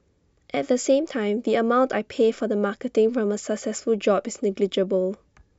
at the same time the amount I pay for the marketing from A successful job is negligible